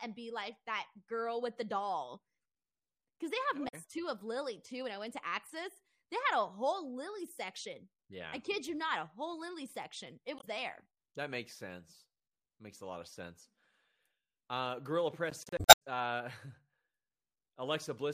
and be like that girl with the doll. Because they have okay. masks too of Lily too. When I went to Axis, they had a whole Lily section. Yeah. I kid you not, a whole Lily section. It there. That makes sense. Makes a lot of sense. Uh, Gorilla Press uh, Alexa Bliss